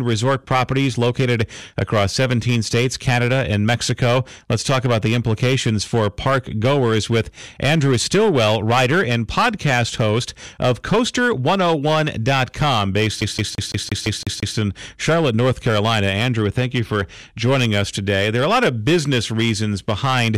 resort properties located across 17 states, Canada, and Mexico. Let's talk about the implications for park goers with Andrew Stillwell, writer and podcast host of Coaster101.com, based in Charlotte, North Carolina. Andrew, thank you for joining us today. There are a lot of business reasons behind